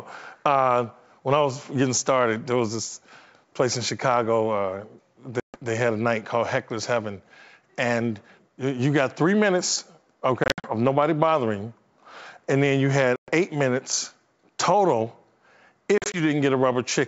uh, when I was getting started, there was this place in Chicago, uh, they, they had a night called Heckler's Heaven. And you got three minutes, okay, of nobody bothering. And then you had eight minutes total if you didn't get a rubber chicken.